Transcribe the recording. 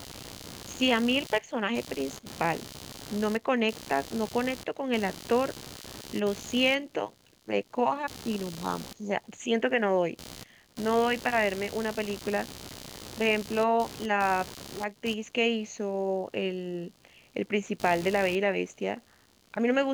si a mí el personaje principal no me conecta, no conecto con el actor, lo siento, me coja y nos vamos. O sea, siento que no doy, no doy para verme una película. Por ejemplo, la, la actriz que hizo el, el principal de La Bella y la Bestia, a mí no me